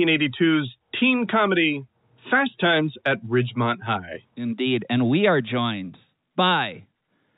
1982's teen comedy Fast Times at Ridgemont High. Indeed. And we are joined by